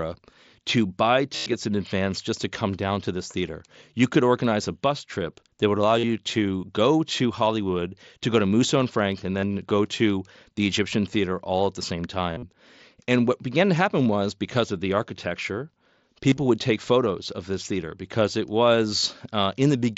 to buy tickets in advance just to come down to this theater. You could organize a bus trip that would allow you to go to Hollywood, to go to Musso and Frank, and then go to the Egyptian Theater all at the same time. And what began to happen was because of the architecture, people would take photos of this theater because it was uh, in the